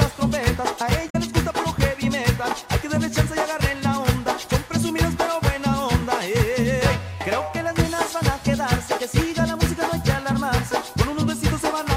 esas trompetas, a ella